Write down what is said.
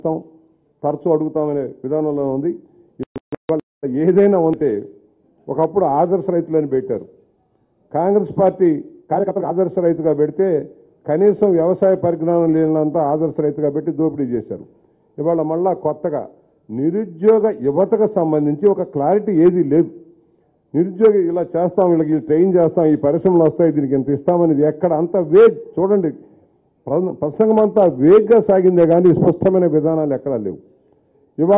తరచూ అడుగుతామనే విధానంలో ఉంది ఏదైనా ఉంటే ఒకప్పుడు ఆదర్శ రైతులని పెట్టారు కాంగ్రెస్ పార్టీ కార్యకర్తకు ఆదర్శ రైతుగా పెడితే కనీసం వ్యవసాయ పరిజ్ఞానం లేనంత ఆదర్శ రైతుగా పెట్టి దోపిడీ చేశారు ఇవాళ మళ్ళా కొత్తగా నిరుద్యోగ యువతకు సంబంధించి ఒక క్లారిటీ ఏదీ లేదు నిరుద్యోగి ఇలా చేస్తాం వీళ్ళకి ట్రైన్ చేస్తాం ఈ పరిశ్రమలు వస్తాయి దీనికి ఇంత ఇస్తామనేది ఎక్కడ అంత వేగ్ చూడండి ప్రసంగం అంతా వేగ్గా సాగిందే కానీ స్పష్టమైన విధానాలు ఎక్కడా లేవు ఇవాళ